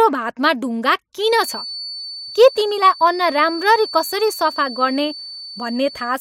भातमा ढुङ्गा किन छ? के तिमीलाई अन्न राम्ररी कसरी सफा गर्ने भन्ने थाहा